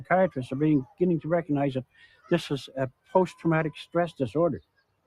psychiatrists are beginning to recognize that this is a post-traumatic stress disorder.